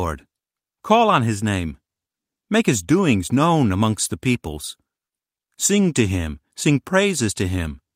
Lord. Call on his name. Make his doings known amongst the peoples. Sing to him, sing praises to him.